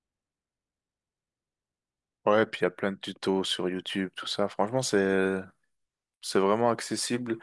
Ouais, puis il y a plein de tutos sur YouTube, tout ça. Franchement, c'est c'est vraiment accessible.